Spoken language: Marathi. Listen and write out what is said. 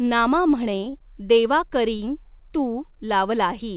नामा म्हणॆ दॆवा करीं तूं लावलाही.